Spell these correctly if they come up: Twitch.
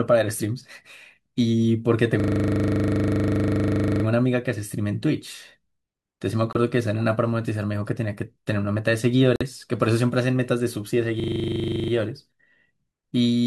para ver streams. Y porque tengo una amiga que hace stream en Twitch. Entonces sí me acuerdo que esa nena para monetizar me dijo que tenía que tener una meta de seguidores, que por eso siempre hacen metas de subs y de seguidores. Y